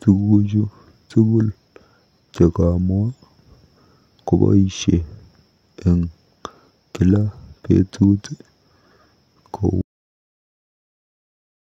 Tuguchu tugul chekamwaa koboisie eng kila betut kou